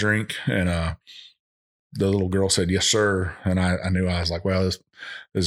drink, and uh, the little girl said, "Yes, sir," and I, I knew I was like, "Well, this this